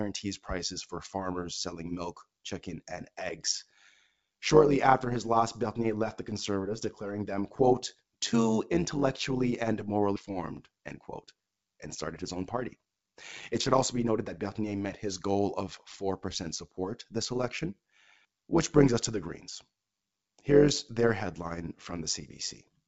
guarantees prices for farmers selling milk, chicken, and eggs. Shortly after his loss, Bernier left the Conservatives, declaring them, quote, too intellectually and morally reformed, end quote, and started his own party. It should also be noted that Bernier met his goal of 4% support this election, which brings us to the Greens. Here's their headline from the CBC